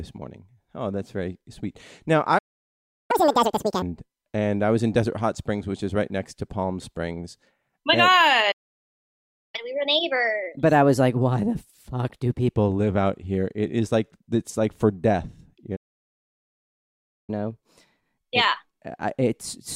morning. Oh, that's very sweet. Now I was in the desert this weekend, and I was in Desert Hot Springs, which is right next to Palm Springs. my and, God, we were neighbors. But I was like, why the fuck do people live out here? It is like it's like for death, you know. Yeah. It, I, it's